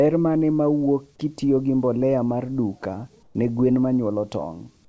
Ber mane mawuok kitiyo gi mbolea mar duka ne gwen manyuolo tong?